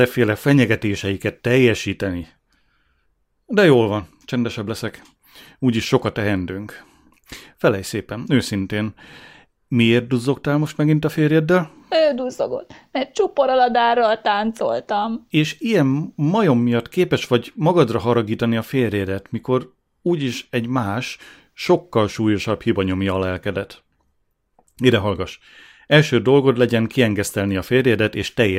efféle fenyegetéseiket teljesíteni. De jól van, csendesebb leszek. Úgyis sokat tehendünk. Felej szépen, őszintén. Miért duzzogtál most megint a férjeddel? Ő duzzogott, mert csuporaladárral táncoltam. És ilyen majom miatt képes vagy magadra haragítani a férjedet, mikor úgyis egy más, sokkal súlyosabb hiba nyomja a lelkedet. Ide hallgass. Első dolgod legyen kiengesztelni a férjedet és teljes